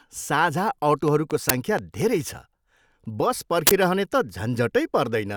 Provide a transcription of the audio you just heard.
साझा अटोहरूको सङ्ख्या धेरै छ। बस पर्खिरहने त झन्झटै पर्दैन।